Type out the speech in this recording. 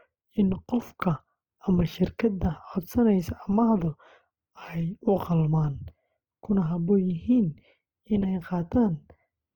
in qofka ama shirkadda codsanaysa amaahdu ay u qalmaan, kuna habboon yihiin in ay qaataan